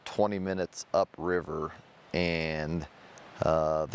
20 minutes upriver and uh, there's